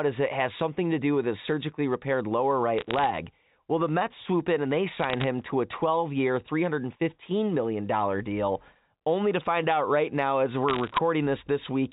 is it has something to do with his surgically repaired lower right leg. Well, the Mets swoop in and they sign him to a 12 year, $315 million deal, only to find out right now, as we're recording this this